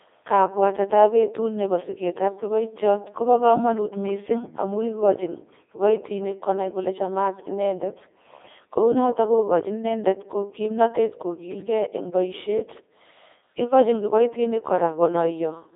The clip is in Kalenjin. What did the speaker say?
Kabwatetab betut nebo siketab kiboitiot koboo komonut misink amu ikojin kiboitinik konai kole chamat inendet kounoton kokojin inendet kimnotet kokilkee en boisiet ikojin kiboitinik koraa konoyo